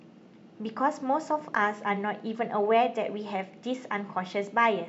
because most of us are not even aware that we have this unconscious bias